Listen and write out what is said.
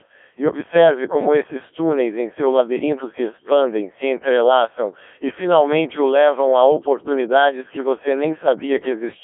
e observe como esses túneis em seu labirinto se expandem, se entrelaçam e finalmente o levam a oportunidades que você nem sabia que existiam.